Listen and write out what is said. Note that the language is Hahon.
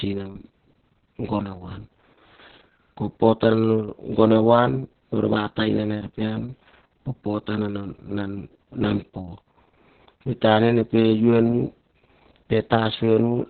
tsinan gono avoan, kopotana nor gfono avoan nor vatainana er pean i potana newe poh. Veitana nene pe u enu. Pe tasu enu